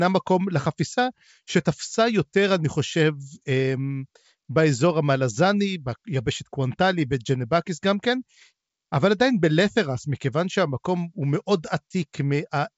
מקום לחפיסה שתפסה יותר, אני חושב, אמ, באזור המלזני, ביבשת קוונטלי, בג'נבקיס גם כן, אבל עדיין בלת'רס, מכיוון שהמקום הוא מאוד עתיק מה...